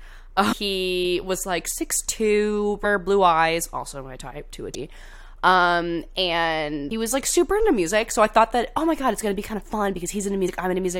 Um, he was like six two, hair, blue eyes, also my type to a T. Um, and he was like super into music, so I thought that oh my god, it's gonna be kind of fun because he's into music, I'm into music,